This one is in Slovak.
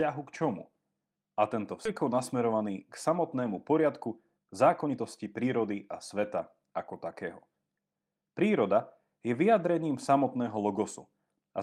Vzťahu k čomu? A tento stojkov nasmerovaný k samotnému poriadku, zákonitosti prírody a sveta ako takého. Príroda je vyjadrením samotného logosu, a